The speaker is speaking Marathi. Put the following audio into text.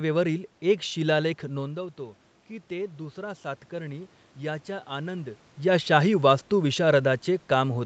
गेटवेवरील एक शिलालेख नोंदवतो की ते दुसरा सातकर्णी याच्या आनंद या शाही वास्तुविशारदाचे काम